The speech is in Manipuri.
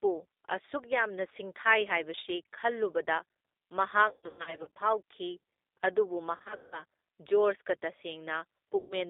ꯑꯁꯨꯛꯌꯥꯝꯅ ꯁꯤꯡꯊꯥꯢ ꯍꯥꯢꯕꯁꯤ ꯈꯜꯂꯨꯕꯗ ꯃꯍꯥꯛ ꯅꯨꯡꯉꯥꯢꯕ ꯐꯥꯎꯈꯤ, ꯑꯗꯨꯕꯨ ꯃꯍꯥꯛꯀ ꯖꯣꯔꯖꯀ ꯇꯁꯦꯡꯅ ꯄꯨꯛꯃꯦꯟ